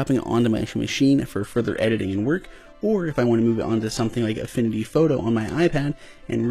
it onto my machine for further editing and work, or if I want to move it onto something like Affinity Photo on my iPad and